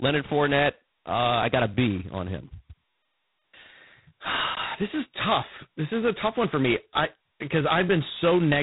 Leonard Fournette. Uh, I got a B on him. this is tough. This is a tough one for me. I because I've been so negative